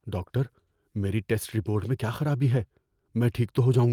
Doctor, میری test report میں کیا خرابی ہے؟ میں ٹھیک تو ہو جاؤں